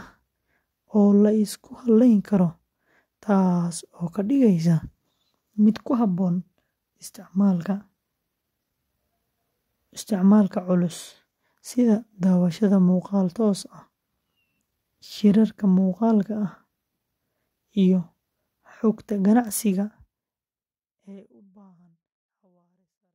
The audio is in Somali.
oo la isku halleyn karo, taas oo ka dhigaysa mid ku habboon isticmaalka culus sida daawashada muuqaal toos ah, shirarka muuqaalka ah, iyo xogta ganacsiga ee u baahan xawaare sare.